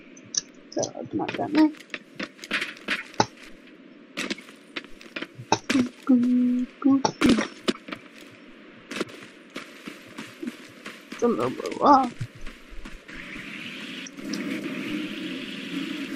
So I'll mark that now. 怎么了